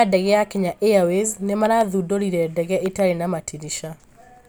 ndege ya Kenya Airways nĩ marathundũrire ndege ĩtarĩ na matirisha